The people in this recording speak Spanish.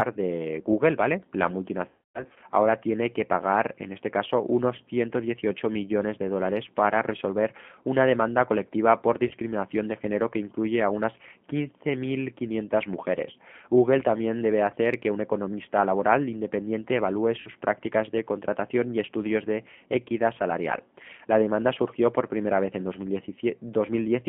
de Google, ¿vale? La multinacional ahora tiene que pagar, en este caso, unos 118 millones de dólares para resolver una demanda colectiva por discriminación de género que incluye a unas 15.500 mujeres. Google también debe hacer que un economista laboral independiente evalúe sus prácticas de contratación y estudios de equidad salarial. La demanda surgió por primera vez en 2017